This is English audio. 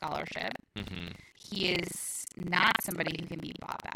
scholarship. Mm-hmm. He is not somebody who can be bought back